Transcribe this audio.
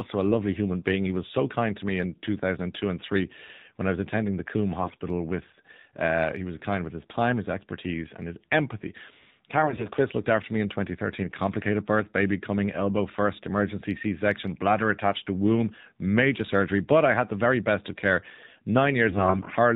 Also, a lovely human being. He was so kind to me in 2002 and 3 when I was attending the Coombe Hospital with, uh, he was kind with his time, his expertise, and his empathy. Karen says Chris looked after me in 2013. Complicated birth, baby coming elbow first, emergency C section, bladder attached to womb, major surgery. But I had the very best of care. Nine years on, Harley